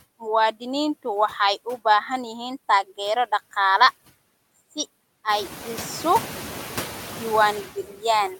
Muwaadiniintu waxay u baahan yihiin taageero dhaqaale si ay isu diiwaangeliyaan.